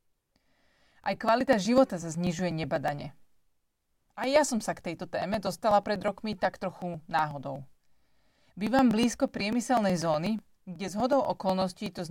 Aj kvalita života sa znižuje nebadane. A ja som sa k tejto téme dostala pred rokmi tak trochu náhodou. Bývam blízko priemyselnej zóny, kde zhodou okolností to